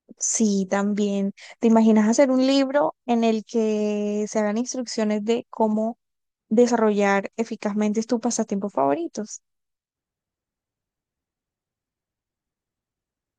Sí, también. ¿Te imaginas hacer un libro en el que se hagan instrucciones de cómo desarrollar eficazmente tus pasatiempos favoritos?